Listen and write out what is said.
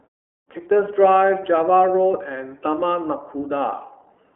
Cactus Drive Java Road and Taman Nakhoda